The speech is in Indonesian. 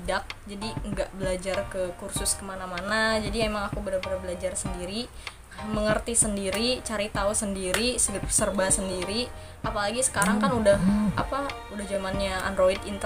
jadi nggak belajar ke kursus kemana-mana jadi emang aku bener-bener belajar sendiri mengerti sendiri cari tahu sendiri serba sendiri apalagi sekarang kan udah apa udah zamannya Android